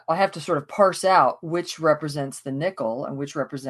I have to sort of parse out which represents the nickel and which represents